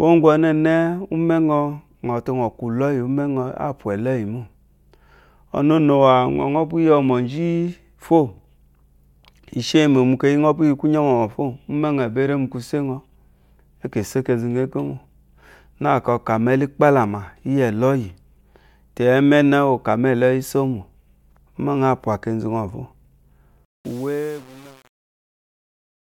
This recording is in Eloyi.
Kwuwó úŋgwù ɔnɛ́ɛnɛ́ úmɛ́ ŋɔ, ŋɔ̀ te ŋɔ̀ kwu ùlɔ́yì, úmɛ́ ŋɔ á pwà ɛ̀lɔ́yì mô, ɔnɔ̂nùwà uŋɔ ŋɔ́ bú yi ɔmɔ̀ nzhííí fô, ìshéyimò mu keyí ŋɔ́ bú yi kwúnyɔ́ mɔmɔ̀ fô, úmɛ́ ŋɔ è bê ré mu kwusé ŋɔ, é kè só kenzu ŋɔ égó mô, nâ kɔ ɔ ká mu ɛ́líkpálàmà íyì ɛ̀lɔ́yì, te, ɛ́mɛ́nɛ́ ɔ̀ kà má ɛ̀lɔ́yísómò, úmɛ́ ŋɔ á pwà kenzu ŋɔɔ̀ fô. Uwé gbà úmɛ́ ŋɔ ě shi wu kwùmgbɛ?